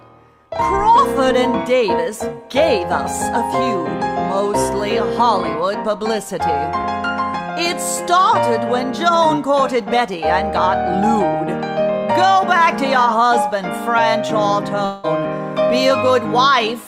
and Davis gave us a few, mostly Hollywood publicity. It started when Joan courted Bette and got lewd. Go back to your husband, Franchot Tone. Be a good wife